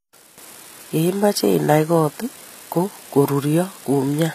ye imachei inai kot ko-goruryo kumyat?